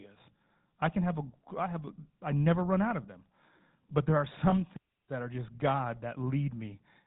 ideas. I can have a, I have a, I never run out of them. But there are some things that are just God that lead me